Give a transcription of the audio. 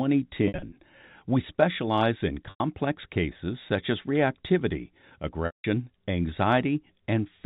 2010. We specialize in complex cases such as reactivity, aggression, anxiety, and